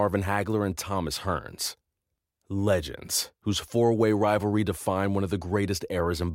Marvin Hagler, and Thomas Hearns. Legends, whose four way rivalry defined one of the greatest eras in